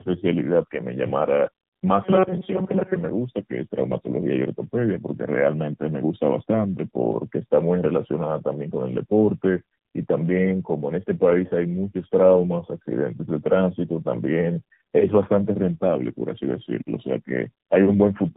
especialidad que me llamara más la atención que la que me gusta, que es traumatología y ortopedia, porque realmente me gusta bastante, porque está muy relacionada también con el deporte y también como en este país hay muchos traumas, accidentes de tránsito, también es bastante rentable, por así decirlo. O sea que hay un buen